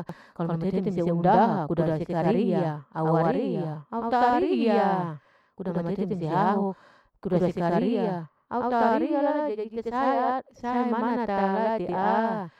mate hete mese, undaha kuda seka ri'ya au seka ri'ya au tak ri'ya, kuda mate hete mese haho kuda seka riya, au tak riya lai, jadi tesae sae manata alete'a,